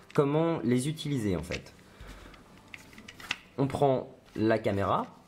comment les utiliser en fait. On prend la caméra,